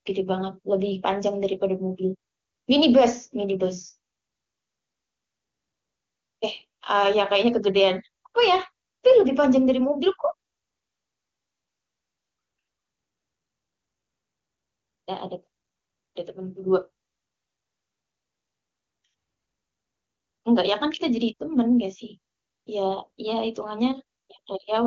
gede banget, lebih panjang daripada mobil. Minibus, minibus. Eh, ah, ya kayaknya kegedean. Apa ya? Tapi lebih panjang dari mobil kok. Ada, ada, ada temen berdua. Enggak, ya kan kita jadi temen gak sih? Ya, ya hitungannya ya karyawan,